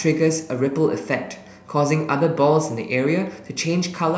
triggers a ripple effect causing other balls in the area to change colour